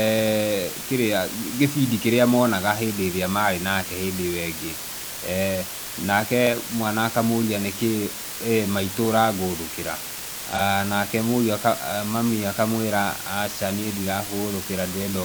kĩrĩa, kĩbindi kĩrĩa monaga hĩndĩ ĩrĩa marĩ nake hĩndĩ ĩo ĩngĩ. Nake mwana akamũria nĩ kĩ maitũ ũrangũthũkĩra? Nake mũriũ, mami akamwĩra aca niĩ ndĩrakũgũthũkĩra ndĩrenda o